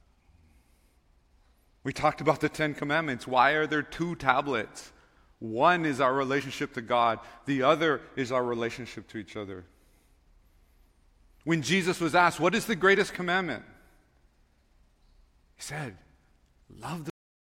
We talked about the Ten Commandments. Why are there two tablets? One is our relationship to God, the other is our relationship to each other. When Jesus was asked, What is the greatest commandment? He said, Love the